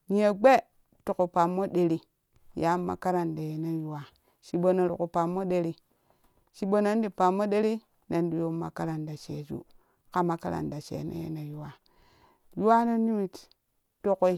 nilo gbee ti kuh pammo ɗeri yan makaranda yene yuwa chibono tiku pammo ɗeri chiɓonan ti pammo ɗeri nenti yun makarnada sheju ƙa makaranda sheno yeno yene yuwa yuwano niwit ti kui